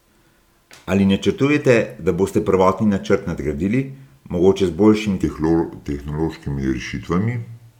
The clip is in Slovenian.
Ali načrtujete, da boste prvotni načrt nadgradili, mogoče z boljšimi tehnološkimi rešitvami?